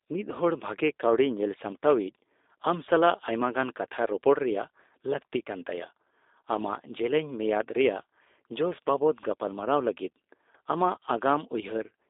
ᱢᱤᱫ ᱦᱚᱲ ᱵᱷᱟᱜᱮ ᱠᱟᱹᱣᱰᱤ ᱧᱮᱞ ᱥᱟᱢᱴᱟᱣᱤᱡ ᱟᱢ ᱥᱟᱞᱟᱜ ᱟᱭᱢᱟᱜᱟᱱ ᱠᱟᱛᱷᱟ ᱨᱚᱯᱚᱲ ᱨᱮᱭᱟᱜ ᱞᱟᱹᱠᱛᱤ ᱠᱟᱱᱛᱟᱭᱟ, ᱟᱢᱟᱜ ᱡᱮᱞᱮᱧ ᱢᱮᱭᱟᱫᱽ ᱨᱮᱭᱟᱜ ᱡᱚᱥ ᱵᱟᱵᱚᱛ ᱜᱟᱯᱟᱞᱢᱟᱨᱟᱣ ᱞᱟᱹᱜᱤᱫ ᱟᱢᱟᱜ ᱟᱜᱟᱢ ᱩᱭᱦᱟᱹᱨ